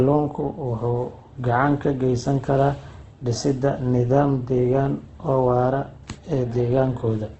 Kalluunku waxa uu gacan ka geysan karaa dhisidda nidaam deegaan oo waara ee deegaankooda.